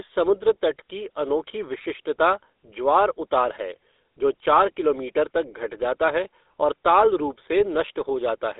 इस समुद्र तट की अनोखी विशिष्टता ज्वार उतार है जो चार किलोमीटर तक घट जाता है और ताल रूप से नष्ट हो जाता